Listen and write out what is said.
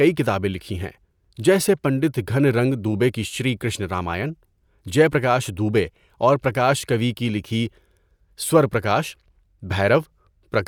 کئی کتابیں لکھی ہیں، جیسے پنڈت گھن رنگ دوبے کی شری کرشن رامائن، جے پرکاش دوبے اور پرکاش کَوی کی لکھی سور پرکاش، بھیرَو،